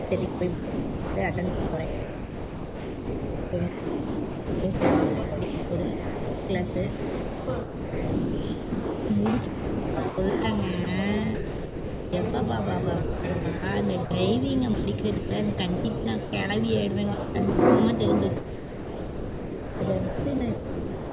தேர்ட்டிக்கு போய் ப்ரீஃபிங் வந்து அட்டன் பண்ண போகிறேன் சரி ஓகேங்க ப்ரீஃபிங் ஃபிஃப்டீன் மினிட்ஸ் எப்படி இருக்க போகிறது நான் ஃபஸ்ட்டு கிளாஸு டிரைவிங் சாப்பிட்டு முடிச்சுட்டு உங்களுக்கு சொல்கிறேங்க எவ்வளோ பாபா பாபா அந்த டிரைவிங்கை முடிக்கிறதுக்குள்ள கண்டிப்பாக நான் கிளவி ஆகிடுவேங்க கன்ஃபார்மாக தெரிஞ்சிச்சு அதை வந்து நான் இப்போ உங்களுக்கு